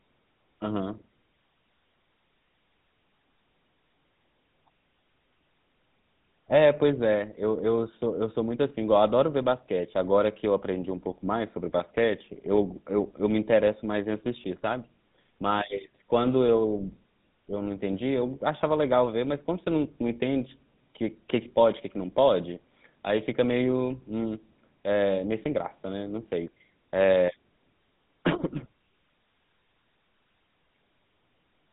Aham. É, pois é. Eu, eu sou, eu sou muito assim, igual, eu adoro ver basquete. Agora que eu aprendi um pouco mais sobre basquete, eu, eu, eu me interesso mais em assistir, sabe? Mas quando eu, eu não entendi, eu achava legal ver, mas como você não, não entende o que, que, que pode, o que, que não pode, aí fica meio, hum, é, meio sem graça, né? Não sei. É,